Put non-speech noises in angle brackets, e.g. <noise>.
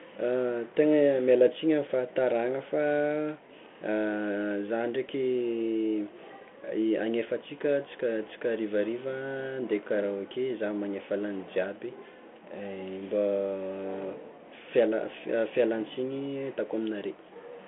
<hesitation> Tegna miala tsigny amy fahatarana fa zah ndraiky hagnefa tsika tsika tsika harivariva ande karaoke zah magnefa lany jiaby mbô fial- fialan-tsiny ataoko aminareo.